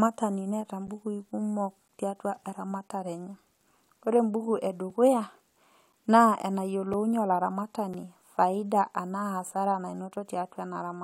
olaramatani neata naa imbukui kumok tiatua eramatare enye, ore embuku e dukuya, naa anayiolounye olaramatani ifaida anaa asara nainoto tiatua ena